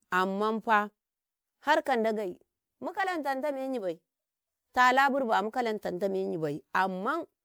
ammanfa harka Ndagei mukalan tantameyibai tala birba mukalantanta meyibai amman